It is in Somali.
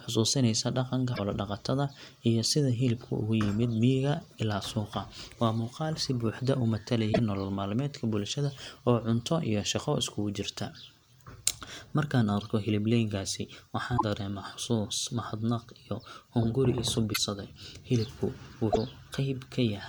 xasuusinaysa dhaqanka xoolo-dhaqatada iyo sida hilibku uga yimid miyiga ilaa suuqa. Waa muuqaal si buuxda u metelaya nolol maalmeedka bulshada oo cunto iyo shaqo iskugu jirta. Markaan arko hilibleeygaasi, waxaan dareemaa xasuus, mahadnaq iyo hunguri isu biirsaday. Hilibku wuxuu qayb ka yahay